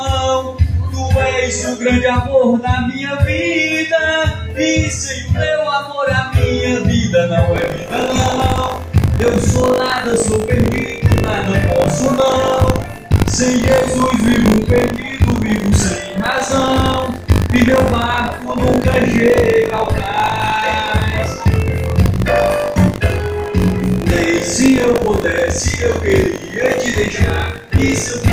Tu és o grande amor da minha vida, e sem o teu amor a minha vida não é vida, não. Eu sou nada, sou perdido, nada posso, não. Sem Jesus vivo perdido, vivo sem razão, e meu barco nunca chega ao cais. pudesse, eu queria te deixar. E se eu